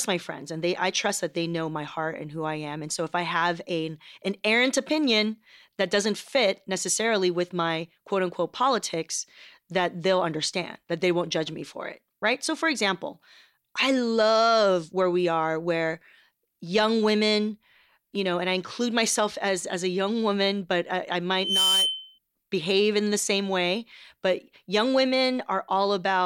my friends and they I trust that they know my heart and who I am. And so if I have a, an errant opinion that doesn't fit necessarily with my quote unquote politics, that they'll understand, that they won't judge me for it. Right. So for example, I love where we are where young women, you know, and I include myself as as a young woman, but I, I might not behave in the same way. But young women are all about,